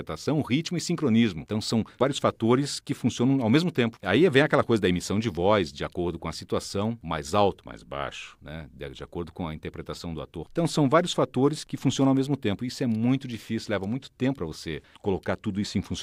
interpretação, ritmo e sincronismo. Então são vários fatores que funcionam ao mesmo tempo. Aí vem aquela coisa da emissão de voz, de acordo com a situação, mais alto, mais baixo, né? De acordo com a interpretação do ator. Então são vários fatores que funcionam ao mesmo tempo. Isso é muito difícil, leva muito tempo para você colocar tudo isso em